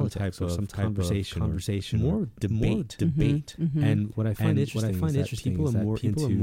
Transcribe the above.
politics or some type of conversation or more debate. Mm-hmm. And what I find interesting is that people are